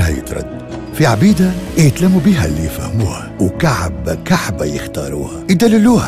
يترد في عبيدة يتلموا بها اللي يفهموها وكعبة كعبة يختاروها يدللوها